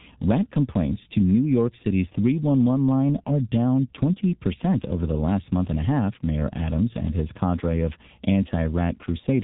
rat complaints to New York City's 311 line are down 20% over the last month and a half, Mayor Adams and his cadre of anti rat crusaders